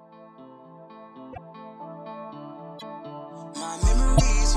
My memories